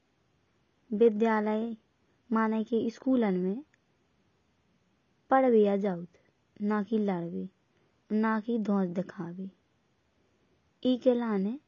विद्यालय माने की स्कूलन् में पढ़बे आ जातु ना कि लड़बे ना कि धौस दिखावे। ईके लाने